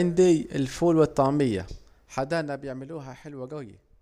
عندي الفول الطعمية، حدانا بيعملوها حلوة جوي